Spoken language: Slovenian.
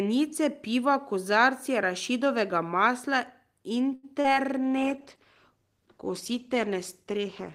piva, kozarci arašidovega masla, internet, kositrne strehe